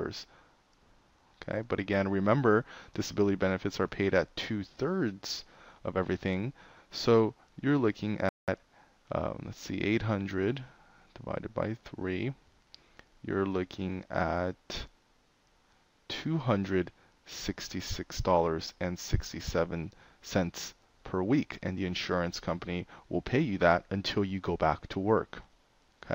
Okay, but again, remember, disability benefits are paid at two-thirds of everything. So you're looking at, um, let's see, 800 divided by 3, you're looking at $266.67 per week, and the insurance company will pay you that until you go back to work.